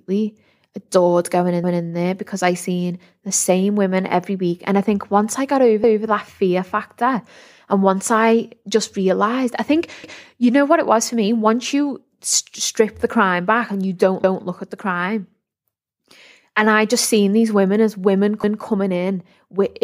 adored going in there because I seen the same women every week. And I think once I got over that fear factor and once I just realized, I think, you know what it was for me? Once you strip the crime back and you don't look at the crime, and I just seen these women as women coming in with